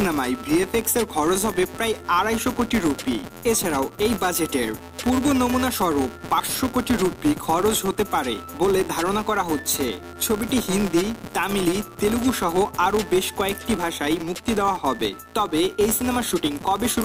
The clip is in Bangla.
সিনেমায় ভিএফএক্স এর খরচ হবে প্রায় আড়াইশো কোটি রুপি এছাড়াও এই বাজেটের পূর্ব নমুনা স্বরূপ পাঁচশো কোটি রুপি খরচ হতে পারে বলে ধারণা করা হচ্ছে ছবিটি হিন্দি তামিলি তেলুগু সহ আরও বেশ কয়েকটি ভাষায় মুক্তি দেওয়া হবে তবে এই সিনেমার শুটিং কবে শুরু